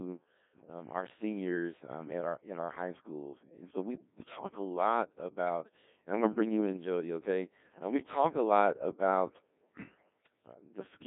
um, our seniors um, at our at our high schools. And so we we've talked a lot about, and I'm going to bring you in, Jodie. Okay, um, okay. Um, we've talked a lot about uh, the skill